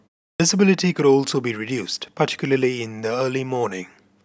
visibility could also be reduced particularly in the early morning